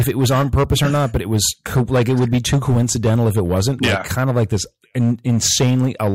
if it was on purpose or not, but it was co- like, it would be too coincidental if it wasn't yeah. like kind of like this in- insanely